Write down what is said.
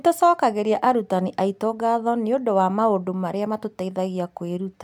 tũcokagĩria arutani aitũ ngatho nĩ ũndũ wa maũndũ marĩa matũteithagia kwĩruta.